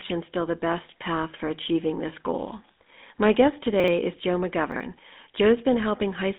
action still the best path for achievement? achieving this goal. My guest today is Joe McGovern. Joe's been helping high